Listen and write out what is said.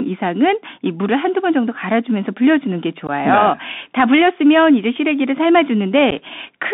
이상은 이 물을 한두 번 정도 갈아주면서 불려주는 게 좋아요. 네. 다 불렸으면 이제 시래기를 삶아주는데